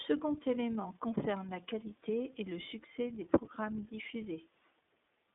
second élément concerne la qualité et le succès des programmes diffusés.